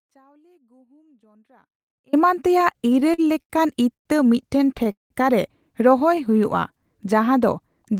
ᱮᱢᱟᱱ ᱛᱮᱭᱟᱜ ᱤᱨᱟᱹᱞ ᱞᱮᱠᱟᱱ ᱤᱛᱟᱹ ᱢᱤᱫᱴᱮᱱ ᱴᱷᱮᱠᱟ ᱨᱮ ᱨᱚᱦᱚᱭ ᱦᱩᱭᱩᱜᱼᱟ ᱡᱟᱦᱟᱸ ᱫᱚ